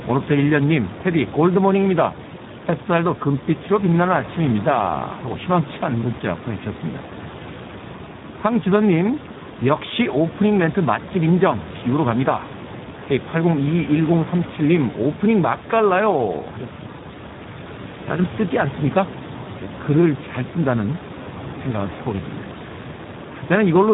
오늘부터 1년님 테디 골드모닝입니다. 햇살도 금빛으로 빛나는 아침입니다. 하고 희망찬 문자 보내주셨습니다. 황지선님 역시 오프닝 멘트 맛집 인정 비우러 갑니다. K80211037님 오프닝 맛깔나요 하셨습니다. 제가 좀 쓰지 않습니까? 아, 제가 글을 잘 쓴다는 아, 생각을 해보게 됩니다. 한때는 이걸로